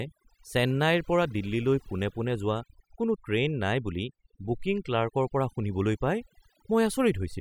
চেন্নাইৰ পৰা দিল্লীলৈ পোনে পোনে যোৱা কোনো ট্ৰেইন নাই বুলি বুকিং ক্লাৰ্কৰ পৰা শুনিবলৈ পাই মই আচৰিত